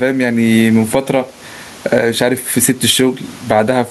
فاهم يعني من فترة آه، مش عارف سبت الشغل بعدها